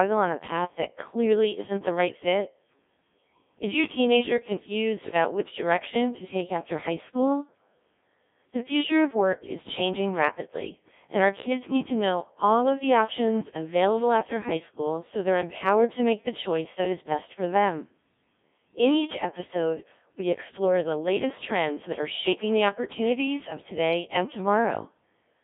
on a path that clearly isn't the right fit? Is your teenager confused about which direction to take after high school? The future of work is changing rapidly and our kids need to know all of the options available after high school so they're empowered to make the choice that is best for them. In each episode, we explore the latest trends that are shaping the opportunities of today and tomorrow.